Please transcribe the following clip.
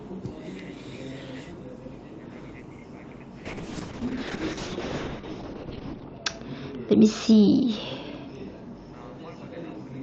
let me see